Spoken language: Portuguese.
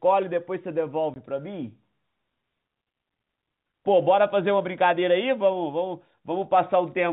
escolhe, depois você devolve pra mim? Pô, bora fazer uma brincadeira aí? Vamos, vamos, vamos passar um tempo